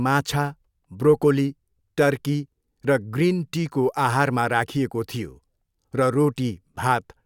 माछा, broccoli, turkey र green टीको आहारमा राखिएको थियो र रोटी, भात